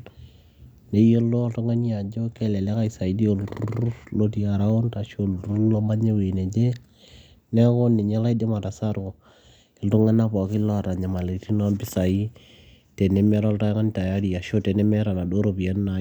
neyiolo oltung'ani ajo kelelek aisaidia olturrur lotii around ashu olturrur lomanya ewueji neje neeku ninye laidim atasaru iltung'anak pookin loota nyamaliritin oompisai tenimira oltung'ani tayari ashu tenimiata naduo ropiyiani